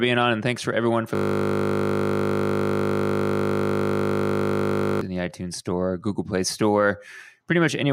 being on and thanks for everyone for in the iTunes Store, Google Play Store, pretty much